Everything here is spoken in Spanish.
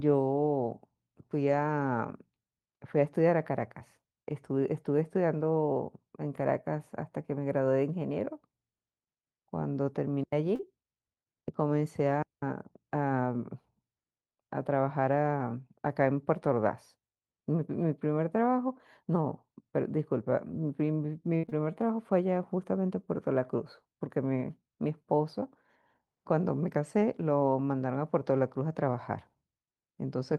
yo fui a, Fui a estudiar a Caracas. Estu- estuve estudiando en Caracas hasta que me gradué de ingeniero. Cuando terminé allí, comencé a, a- a trabajar a- acá en Puerto Ordaz. Mi, mi primer trabajo, no, pero, disculpa, mi, prim- mi primer trabajo fue allá justamente en Puerto La Cruz, porque mi, mi esposo, cuando me casé, lo mandaron a Puerto La Cruz a trabajar. Entonces,